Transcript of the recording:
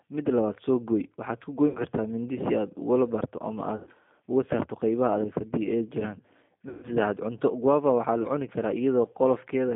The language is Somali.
Mida labaad soo gooy: Waxaad ku goyn kartaa mindi si aad u kala barto ama aad uga saarto qaybaha adag haddii ay jiraan. sedexaad Cunto: Guava waa la cuni karaa iyadoo qolofkeeda